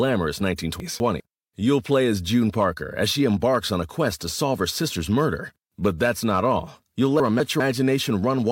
glamorous 1920s. You'll play as June Parker as she embarks on a quest to solve her sister's murder. But that's not all. You'll let your imagination run